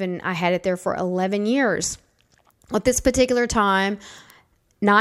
and I had it there for 11 years. At this particular time, 9